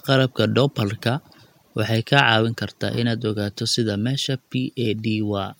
qalabka doplarka waxay kaa caawin kartaa inaad ogaato sida meesha P.A.D. waa